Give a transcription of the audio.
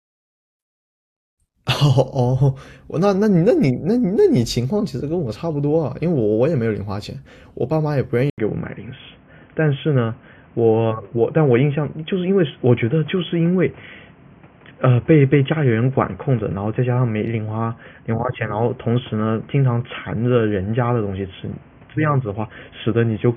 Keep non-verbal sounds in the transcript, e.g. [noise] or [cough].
[laughs] 哦哦，我那那你那你那你那你情况其实跟我差不多啊，因为我我也没有零花钱，我爸妈也不愿意给我买零食。但是呢，我我但我印象就是因为是我觉得就是因为呃，被被家里人管控着，然后再加上没零花零花钱，然后同时呢，经常馋着人家的东西吃，这样子的话，使得你就